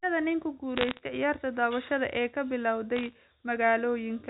Sheekada nin ku guulaysta ciyaarta dabaasha ee ka bilowday magalooyinka .